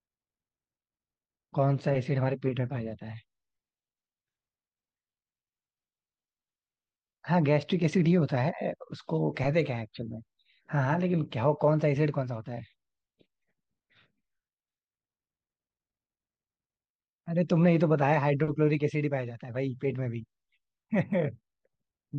कौन सा एसिड हमारे पेट में पाया जाता है हाँ गैस्ट्रिक एसिड ही होता है उसको कहते क्या है एक्चुअल में हाँ हाँ लेकिन क्या हो कौन सा एसिड कौन सा होता है अरे तुमने ही तो बताया हाइड्रोक्लोरिक एसिड ही पाया जाता है भाई पेट में भी